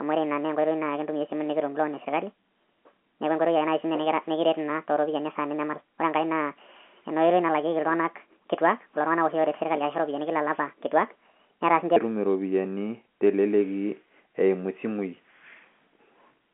amu ore ina naa enkoitoi nikitumie loan esirkali, neeku enkoitoi ake naai sii ninye nikiret naa tooropiyiani, esaa ninyamal. ore enkae naa ena oitoi nalakieki iltung'anak kituaak, kulo tung'ana oshi ooret sirkali aisho ropiyiani kituak. netaa elelek sii ninche etum iropyiani eimu simui.